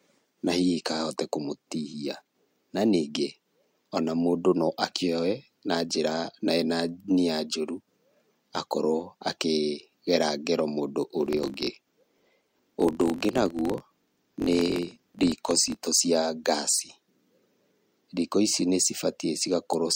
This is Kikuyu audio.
na hihi kahota kũmũtihia na ningĩ, ona mũndũ no akĩoe na njĩra ena nia njũrũ akorwo akĩgera ngero mũndũ ũrĩa ũngĩ. Ũndĩ ũngĩ nagũo nĩ ndiko citũ cia ngaci, ndiko ici nĩcibatiĩ cigakorwo